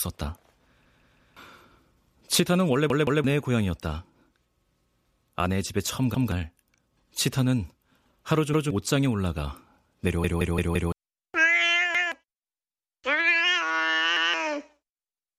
없었다. 치타는 원래부터 아내의 고향이었다. 아내의 집에 처음 간 날, 치타는 하루 종일 옷장에 올라가 내려오지 않았다.